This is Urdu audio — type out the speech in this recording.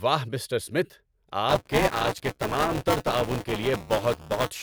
واہ، مسٹر سمتھ۔! آپ کے آج کے تمام تر تعاون کے لیے بہت بہت